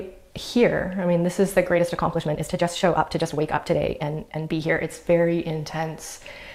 here. I mean, this is the greatest accomplishment is to just show up, to just wake up today and and be here. It's very intense,